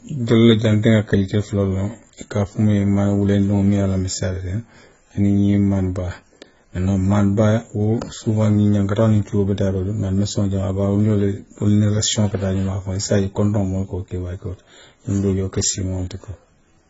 ntelu la jaŋ nte nŋa kalitee fula loŋ, i ka a fo muŋ ye maani wulendiŋo miŋ ye a loŋ ko a be meseyaariŋ ne, aniŋ ňiŋ maani baa. mentonaŋ maani baa wo suuwaŋ ňiŋ ňankataŋo niŋ cuuroo wo beteyaata ňiŋ maani meseŋo jamaa baa wolu niŋ rasiyoŋo le ka taa ňoo la. bari saayiŋ kontoŋo moolu ka wo ke kontoŋo ti ňiŋ doo i ye wo ke siimaŋo ti kuwa